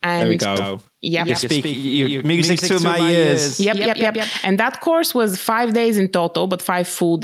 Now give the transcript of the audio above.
there we go. Yep. You speak your music to my ears. Yep, yep, yep. And that course was five days in total, but five full